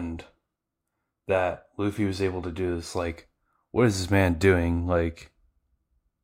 that Luffy was able to do this. Like, what is this man doing? Like,